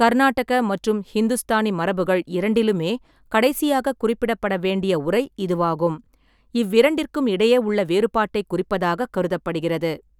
கர்நாட்டக மற்றும் ஹிந்துஸ்தானி மரபுகள் இரண்டிலுமே கடைசியாக குறிப்பிடப்பட வேண்டிய உரை இதுவாகும். இவ்விரண்டிற்கும் இடையே உள்ள வேறுபாட்டை குறிப்பதாகக் கருதப்படுகிறது.